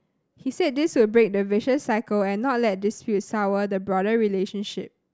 he said this would break the vicious cycle and not let disputes sour the broader relationship